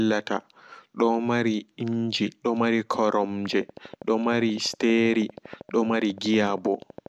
dillata domari inji domari koromje steri domari giyaɓo